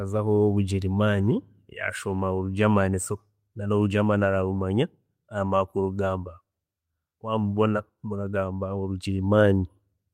yashomayo oru germany, so noru germany ararumanya, so noru germany ararumanya, aramanya kurugamba wamubona abagamba orugirimaani